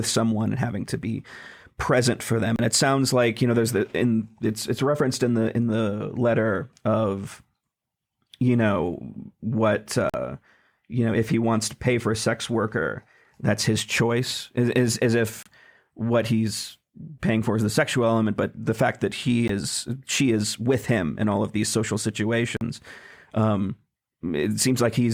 someone and having to be present for them. And it sounds like you know there's the in it's it's referenced in the in the letter of you know what uh, you know if he wants to pay for a sex worker, that's his choice. Is is as if what he's paying for is the sexual element, but the fact that he is she is with him in all of these social situations. Um, it seems like he's